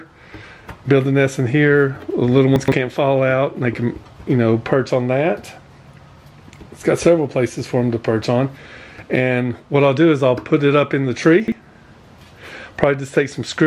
build a nest in here. The little ones can't fall out, and they can, you know, perch on that. It's got several places for them to perch on. And what I'll do is I'll put it up in the tree. Probably just take some